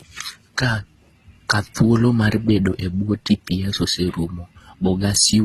Ka thuolo mar bedo e bwo TPS oserumo, Bogaciu